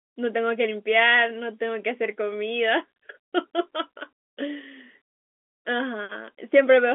No tengo que limpiar, no tengo que hacer comida. Ajá, siempre veo